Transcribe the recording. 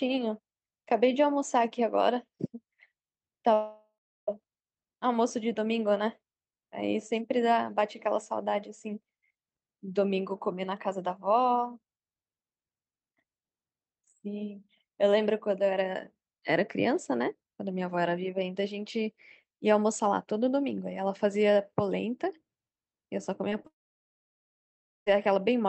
certinho. Acabei de almoçar aqui agora. Tava almoço de domingo, né? Aí sempre dá, bate aquela saudade assim, domingo comer na casa da avó. Sim. Eu lembro quando eu era, era criança, né? Quando minha avó era viva ainda, a gente ia almoçar lá todo domingo. Aí ela fazia polenta, e eu só comia a aquela bem